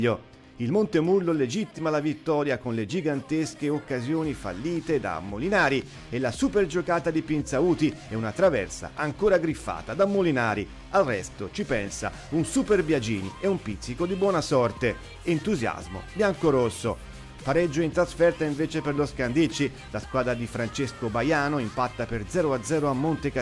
meglio. Il Montemurlo legittima la vittoria con le gigantesche occasioni fallite da Molinari e la super giocata di Pinzauti e una traversa ancora griffata da Molinari. Al resto ci pensa un super Biagini e un pizzico di buona sorte. Entusiasmo biancorosso. Pareggio in trasferta invece per lo Scandicci. La squadra di Francesco Baiano impatta per 0-0 a Montecatini